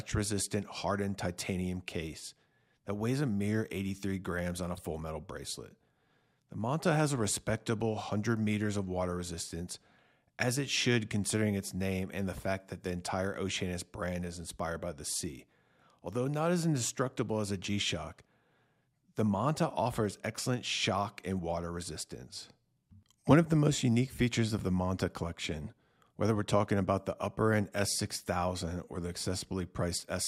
resistant, hardened titanium case that weighs a mere 83 grams on a full metal bracelet. The Manta has a respectable 100 meters of water resistance as it should considering its name and the fact that the entire Oceanus brand is inspired by the sea. Although not as indestructible as a G Shock, the Manta offers excellent shock and water resistance. One of the most unique features of the Manta collection, whether we're talking about the upper end S6000 or the accessibly priced